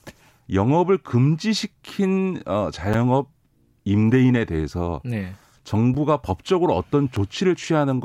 영업을 금지시킨 어 자영업 임대인에 대해서 네. 정부가 법적으로 어떤 조치를 취하는